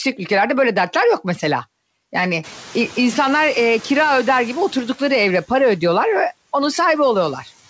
yüksek ülkelerde böyle dertler yok mesela. Yani insanlar e, kira öder gibi oturdukları evre para ödüyorlar ve onun sahibi oluyorlar